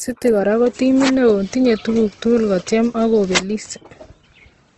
City kora ko timit neon ,tinye tukuk tukul kotyem ak kobelis.